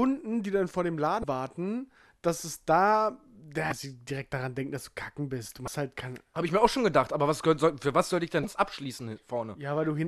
Kunden, die dann vor dem Laden warten, dass es da. Ja, dass sie direkt daran denken, dass du kacken bist. Du hast halt kein. Habe ich mir auch schon gedacht, aber was für was soll ich denn sonst abschließen vorne? Ja, weil du